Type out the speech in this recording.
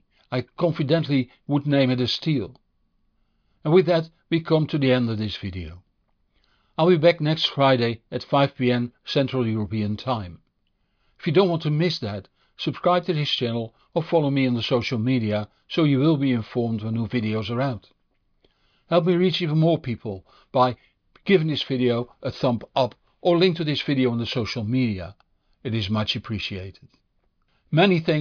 I confidently would name it a steal. And with that, we come to the end of this video. I'll be back next Friday at 5 pm Central European Time. If you don't want to miss that, subscribe to this channel or follow me on the social media so you will be informed when new videos are out. Help me reach even more people by giving this video a thumb up or link to this video on the social media. It is much appreciated. Many thanks